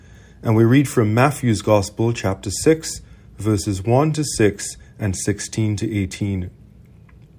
and we read from Matthew's Gospel, chapter 6, verses 1 to 6 and 16 to 18.